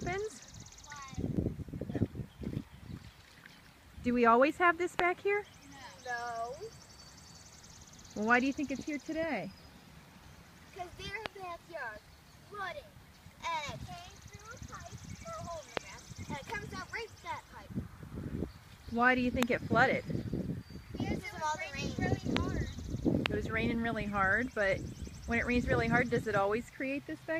happens? Do we always have this back here? No. Well, why do you think it's here today? Because their backyard flooded. And it came through a pipe, or a hole in the grass, and it comes out right that pipe. Why do you think it flooded? Because it was all raining rain. really hard. It was raining really hard, but when it rains really hard, does it always create this back